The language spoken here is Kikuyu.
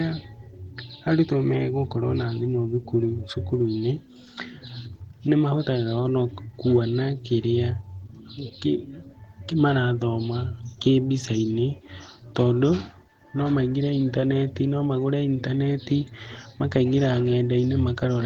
arutwo megũkorwo na thimũ cukuruinĩ, nĩmahotaga ona kuona kĩrĩa marathoma kĩ mbicainĩ, tondũ no maingĩre intaneti, no magũre intaneti makaingĩra ng'endainĩ makarora